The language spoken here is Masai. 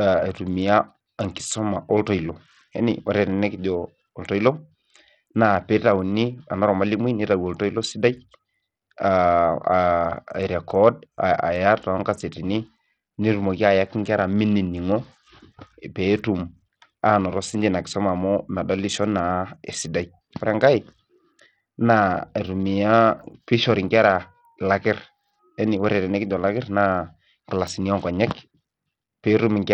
aitumia enkisoma oltoilo. yani ore tenekijo oltoilo nitauni, enaa ormalimui nitau oltoilo sidai ai record aya toonkasetini netumoki ayaki nkera minining'o peetum anoto siiniche ina kisoma amu medolisho naa esidai. Ore enkae naa aitumia, piishori inkera ilakirr. yani Ore tenekijo ilakirr naa inkilasini oo nkonyek peetum